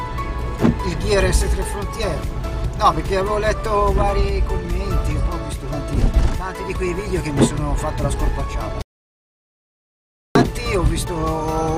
il Gear 3 Frontier. No, perché avevo letto vari commenti, ho visto tanti, tanti di quei video che mi sono fatto la scorpacciata. tanti ho visto un